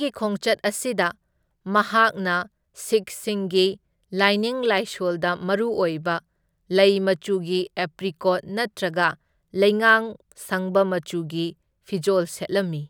ꯈꯣꯡꯆꯠ ꯑꯁꯤꯗ, ꯃꯍꯥꯛꯅ ꯁꯤꯈꯁꯤꯡꯒꯤ ꯂꯥꯏꯅꯤꯡ ꯂꯥꯏꯁꯣꯜꯗ ꯃꯔꯨ ꯑꯣꯏꯕ ꯂꯩ ꯃꯆꯨꯒꯤ ꯑꯦꯄ꯭ꯔꯤꯀꯣꯠ ꯅꯠꯇ꯭ꯔꯒ ꯂꯩꯉꯥꯡ ꯁꯪꯕ ꯃꯆꯨꯒꯤ ꯐꯤꯖꯣꯜ ꯁꯦꯠꯂꯝꯃꯤ꯫